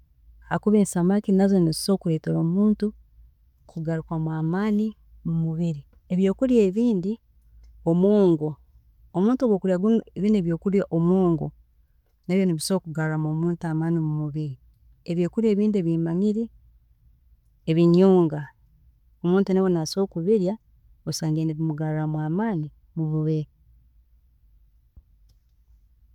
hakuba ensamaaki nazo zisobola kureetera omuntu kugarukwamu amaani, ebyokurya ebindi omwongo, omuntu obu okurya binu ebyokurya omwongo, nagwe gusobola kugarramu amaani mumubiri, ebindi ebyokurya ebi tumanyire ebinyonga, ebinyonga nabyo omuntu asobola kubirya kumugarramu amaani